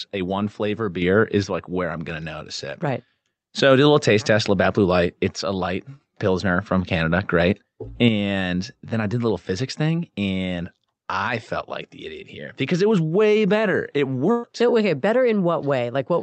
a one flavor beer is like where I'm gonna notice it. Right. So I did a little taste test, Labatt Blue Light. It's a light pilsner from Canada, great. And then I did a little Fizzics thing, and I felt like the idiot here because it was way better. It worked. So okay, better in what way? Like what was better